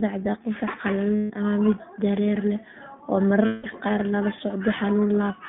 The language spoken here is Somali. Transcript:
dhacda qufac qalalan ama mid dareere leh oo mararka qaar lala socdo xanuun laabta